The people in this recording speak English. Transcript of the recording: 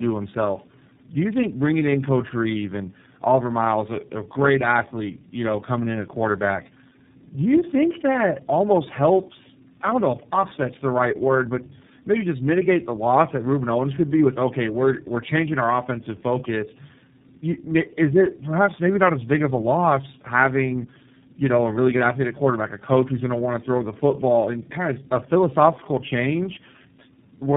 himself. Do you think bringing in Coach Reeve and Oliver Miles, a, a great athlete, you know, coming in at quarterback, do you think that almost helps? I don't know if offsets the right word, but maybe just mitigate the loss that Ruben Owens could be with. Okay, we're we're changing our offensive focus. Is it perhaps maybe not as big of a loss having? you know, a really good athlete at quarterback, a coach who's going to want to throw the football, and kind of a philosophical change.